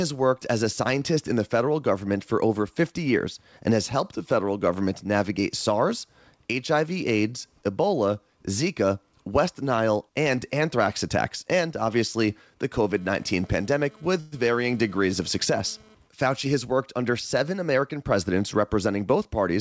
has worked as a scientist in the federal government for over 50 years and has helped the federal government navigate SARS, HIV AIDS, Ebola, Zika, West Nile, and anthrax attacks, and obviously the COVID 19 pandemic with varying degrees of success. Fauci has worked under seven American presidents representing both parties,